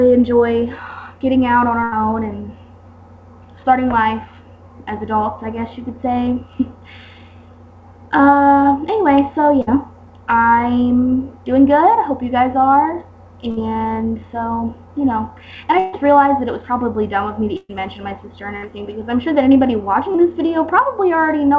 enjoy getting out on our own and starting life as adults, I guess you could say. Uh, anyway, so yeah, I'm doing good. I hope you guys are. And so, you know, and I just realized that it was probably dumb of me to even mention my sister and everything because I'm sure that anybody watching this video probably already knows